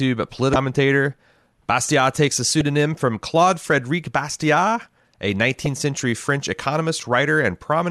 YouTube political commentator. Bastiat takes a pseudonym from Claude Frédéric Bastiat, a 19th century French economist, writer, and prominent